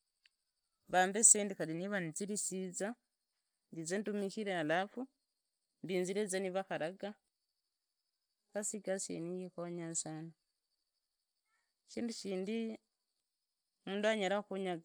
vaambe zisendi khari niva niza risizaa, nzinze ndumikhire alafu ndizire za nivakhalagaa, sasa igasi yeniyi ikhonge sana, shindu shindi mundu anyala khunyaga